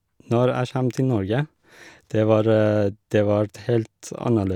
når jeg kjem til Norge, det var det vart helt